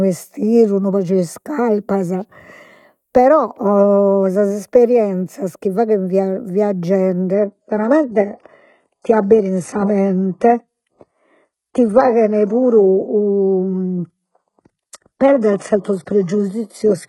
'estire, unu paju de iscarpas, però sas isperienscias chi faghes viaggende veramente t'abberin sa mente, ti faghen puru perder zertos pregiudizzios